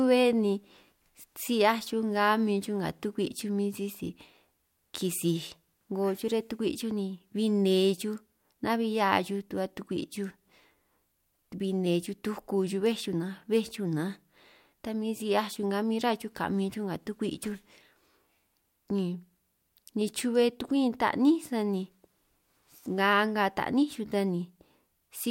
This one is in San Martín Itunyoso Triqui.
Chube ni si 'hiaj xuj nga a'min xuj nga tukwi' xuj min sisi kisi 'ngo xuj riñan tukwi' xuj ni, bin nne xuj nabi hia xuj tu'ba tukwi' xuj bin nne xuj tuku xuj bbéj xuj nanj bbéj xuj nanj, ta min si 'hiaj xuj nga min rá xuj kamin xuj nga tukwi' xuj, ni chube tukwín sani nga a'nga ta'ní xuj ta ni si